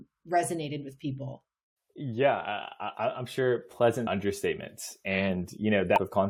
resonated with people. Yeah, I, am sure pleasant understatement. And, you know, that of content,